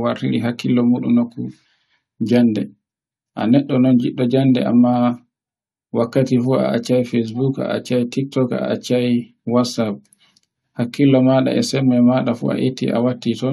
wartiti hakkilo muɗum nokku jande. Neɗɗo non yidi jannde amma wakkati fuu a accai facebook, a accai tiktok, a accai whatsapp, hakkilo maɗa a sembe maɗa fu a itti a watti ton